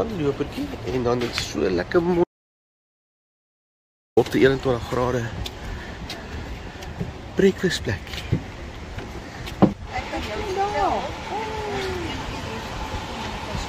loopertjie en dan is so lekker mooi bewolkte 21 grade breakfast plek. Ek kan jou nou.